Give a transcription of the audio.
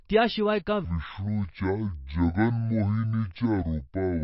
त्याशिवाय का विष्णूच्या जगन्मोहिनीच्या रूपावर